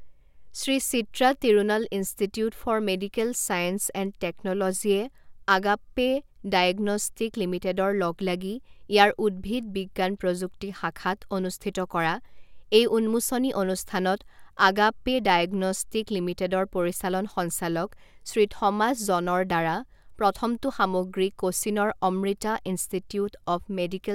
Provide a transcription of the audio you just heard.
Shri Chitra Tirunal Institute for Medical Science and টেক্নলজিয়ে Agappe Diagnostic লিমিটে়ডৰ লগলাগি ইয়াৰ উদ্ভিদ বিজ্ঞান প্ৰযুক্তি শাখাত অনুষ্ঠিত কৰা এই উন্মোচনী অনুষ্ঠানত আগাপ্পে ডায়েগনষ্টিক লিমিটে়ডৰ পৰিচালন সঞ্চালক শ্ৰী থমাছ জনৰৰদ্বাৰা প্ৰথমটো সামগ্ৰী কোচিনৰ অমৃতা ইনষ্টিটিউট অৱ মেডিকেল